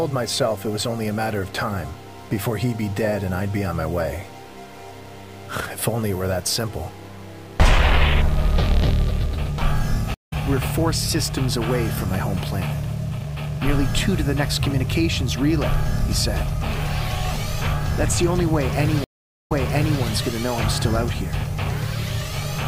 myself it was only a matter of time before he'd be dead and I'd be on my way. If only it were that simple. We're four systems away from my home planet. Nearly two to the next communications relay, he said. That's the only way anyone's gonna know I'm still out here.